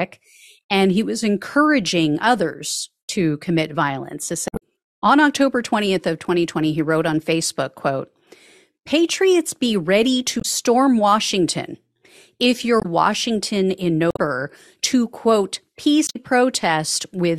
and he was encouraging others to commit violence, essentially. On October 20th of 2020, he wrote on Facebook, quote, Patriots be ready to storm Washington if you're Washington in November to quote, peacefully protest with